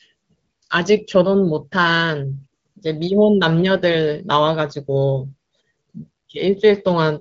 아직 결혼 못한 이제 미혼 남녀들 나와가지고 이렇게 일주일 동안